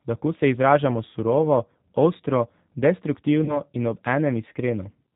Lahko se izražamo surovo, ostro, destruktivno in ob enem iskreno.